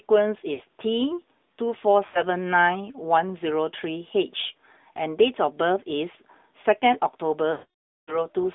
sequence is T two four seven nine one zero three H and date of birth is second October two